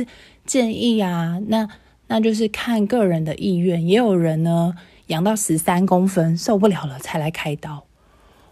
建议啊，那那就是看个人的意愿，也有人呢养到十三公分受不了了才来开刀。